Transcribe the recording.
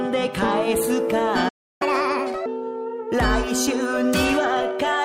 で返すから来週に